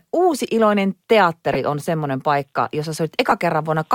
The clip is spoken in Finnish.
Uusi iloinen teatteri on semmoinen paikka, jossa sä olit eka kerran vuonna